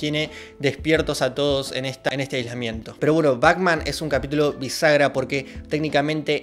tiene despiertos a todos en, esta, en este aislamiento. Pero bueno, Batman es un capítulo bisagra porque técnicamente